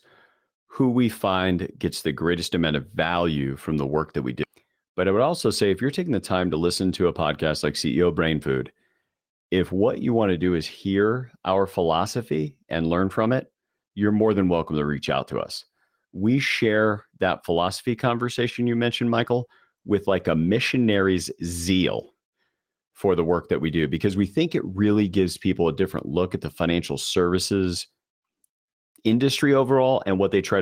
who we find gets the greatest amount of value from the work that we do. But I would also say if you're taking the time to listen to a podcast like CEO Brain Food, if what you want to do is hear our philosophy and learn from it, you're more than welcome to reach out to us. We share that philosophy conversation you mentioned, Michael, with like a missionary's zeal for the work that we do because we think it really gives people a different look at the financial services industry overall and what they try